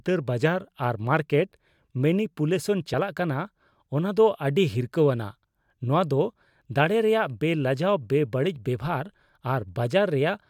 ᱵᱷᱤᱛᱟᱹᱨ ᱵᱟᱡᱟᱨ ᱟᱨ ᱢᱟᱨᱠᱮᱴ ᱢᱮᱱᱤᱯᱩᱞᱮᱥᱚᱱ ᱪᱟᱞᱟᱜ ᱠᱟᱱᱟ ᱚᱱᱟ ᱫᱚ ᱟᱹᱰᱤ ᱦᱤᱨᱠᱷᱟᱹᱣᱟᱱᱟᱜ ᱾ ᱱᱚᱣᱟ ᱫᱚ ᱫᱟᱲᱮ ᱨᱮᱭᱟᱜ ᱵᱮᱼᱞᱟᱡᱟᱣ ᱵᱮᱵᱟᱹᱲᱤᱡ ᱵᱮᱵᱚᱦᱟᱨ ᱟᱨ ᱵᱟᱡᱟᱨ ᱨᱮᱭᱟᱜ